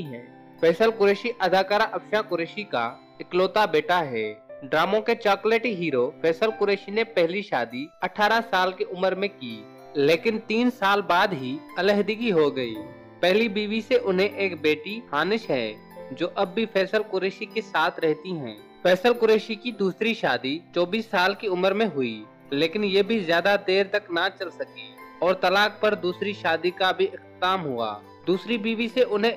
हैं। फैसल कुरैशी अदाकारा अफशा कुरेशी का इकलौता बेटा है ड्रामो के चॉकलेटी हीरो फैसल कुरैशी ने पहली शादी 18 साल की उम्र में की लेकिन तीन साल बाद ही अलहदगी हो गई पहली बीवी से उन्हें एक बेटी हानिश है जो अब भी फैसल कुरैशी के साथ रहती हैं। फैसल कुरैशी की दूसरी शादी 24 साल की उम्र में हुई लेकिन ये भी ज्यादा देर तक ना चल सकी और तलाक पर दूसरी शादी का भी अख्ताम हुआ दूसरी बीवी से उन्हें